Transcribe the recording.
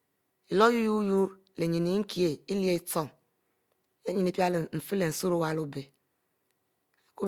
ilo uulu-u-u leh nyin eleleie leh nyin epiele nfie nsuron loro bie akubo